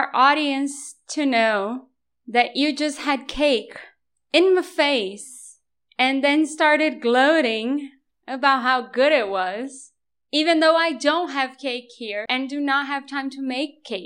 audience to know that you just had cake in my face and then started gloating about how good it was, even though I don't have cake here and do not have time to make cake.